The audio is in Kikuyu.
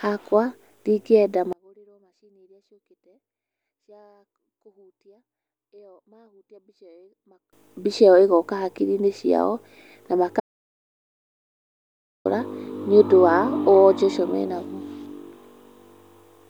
Hakwa ndingienda magũrĩrwo macini iria ciũkĩte cia kũhutia, mahutia mbica ĩo, mbica ĩo ĩgoka hakiri-inĩ ciao na makaheo magacora, nĩ ũndũ wa wonje ũcio me naguo.